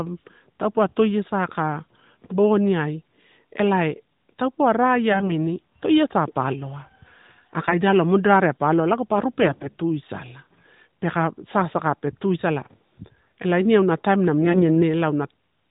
topa toiasa ka, boniai. Elae taupu araia mini, to paloa. Akaidia lo mundare paloa lagu paru peapea tusala. Peka sasaka pe tusala, ela niun nakam na nian nian nelao na